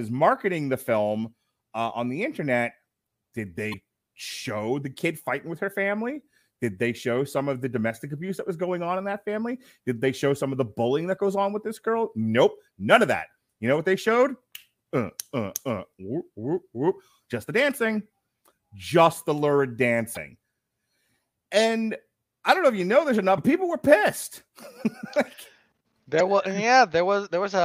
marketing the film uh, on the internet, did they show the kid fighting with her family? Did they show some of the domestic abuse that was going on in that family? Did they show some of the bullying that goes on with this girl? Nope, none of that. You know what they showed? Uh, uh, uh, whoop, whoop, whoop. Just the dancing, just the lurid dancing. And I don't know if you know this or not, but people were pissed. like, there was yeah, there was there was